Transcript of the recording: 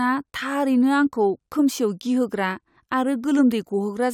थारैनो आंखौ खोमसियाव गिहोग्रा आरो गोलोमदै गहोग्रा